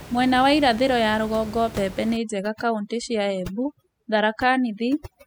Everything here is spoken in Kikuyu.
Mwena wa irathiro ya rũgongo mbembe ni njega kauntĩ cia Embu, Tharaka Nithi,